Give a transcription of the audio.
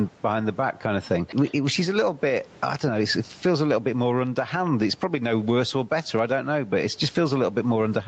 behind the back, kind of thing. Which is a little bit I don't know. It feels a little bit more underhand. It's probably no worse or better. I don't know, but it just feels a little bit more